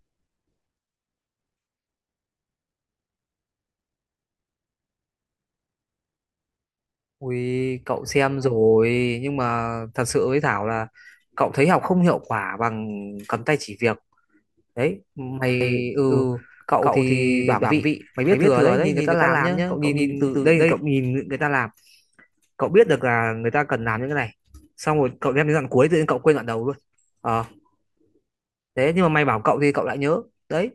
ui cậu xem rồi nhưng mà thật sự với Thảo là cậu thấy học không hiệu quả bằng cầm tay chỉ việc đấy mày ừ cậu thì đoảng vị mày biết thừa đấy nhìn người ta làm nhá cậu nhìn từ đây cậu nhìn người ta làm cậu biết được là người ta cần làm những cái này xong rồi cậu đem đến đoạn cuối tự nhiên cậu quên đoạn đầu luôn ờ thế nhưng mà mày bảo cậu thì cậu lại nhớ đấy